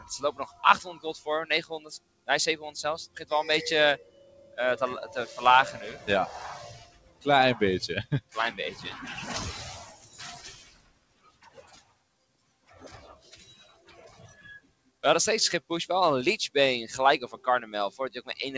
ze lopen nog 800 gold voor. 900. Hij 700 zelfs. Het begint wel een beetje eh, te, verlagen nu. Ja. Klein beetje. Klein beetje. We hadden steeds schip push, wel een Leechbane gelijk of een Carnamel. Voordat hij ook mijn enige